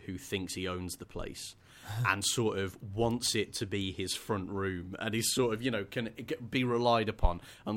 who thinks he owns the place and sort of wants it to be his front room and he's sort of, you know, can be relied upon on